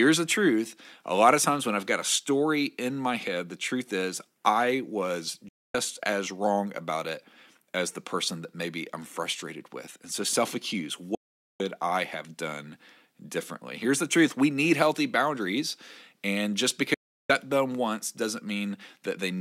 here's the truth a lot of times when I've got a story in my head, the truth is I was just as wrong about it as the person that maybe I'm frustrated with. And so self accuse what could I have done differently? Here's the truth we need healthy boundaries and just because set them once doesn't mean that they